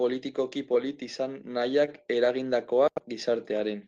politikoki polit izan nahiak eragindakoa, gizartearen.